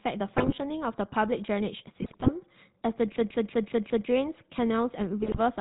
affect the functioning of the public drainage system as the drains canals and rivers